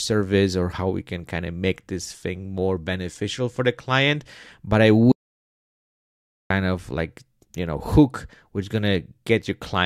service or how we can kind of make this thing more beneficial for the client but i wouldn't kind of like you know hook which is gonna get your